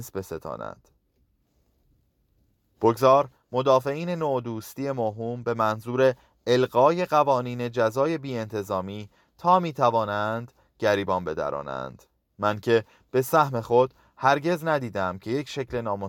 بستاند بگذار مدافعین نودوستی مهم به منظور القای قوانین جزای بی انتظامی تا می توانند گریبان بدرانند من که به سهم خود هرگز ندیدم که یک شکل